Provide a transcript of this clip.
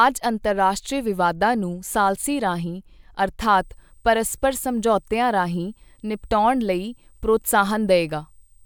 ਰਾਜ ਅੰਤਰਰਾਸ਼ਟਰੀ ਵਿਵਾਦਾਂ ਨੂੰ ਸਾਲਸੀ ਰਾਹੀਂ ਅਰਥਾਤ ਪਰਸਪਰ ਸਮਝੌਤਿਆਂ ਰਾਹੀਂ ਨਿਪਟਾਉਣ ਲਈ ਪ੍ਰੋਤਸਾਹਨ ਦਏਗਾ।